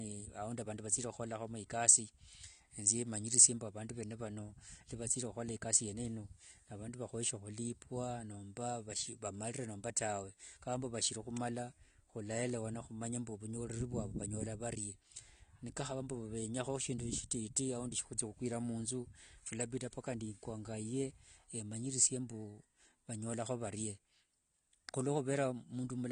aundi avandu vatsire huholahomo ikasi enzie manyirisie mbu avandu vene vano ngalwavatsire huhola ikasi yene ino, avandu vahoyeshe hulipwa, nomba vamarire nomba tawe. Kahava mbu vashiri humala hulaelewana humanye mbu vunyoli vwavu vanyola varie. Nikahava mbu venyaho shindu shititi aundi shya hutsia hukwira munzu, vilabida mpaka ndikongaiye emanyirisie mbu banyolaho valie, hulwohuvera mundu